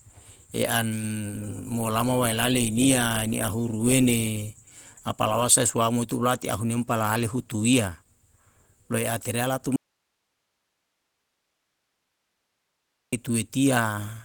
e an molama wae lae leinia ni ahuruene apalawa sae suamo ulati a hunem palale hutuia, ulae atere ala ae tui tia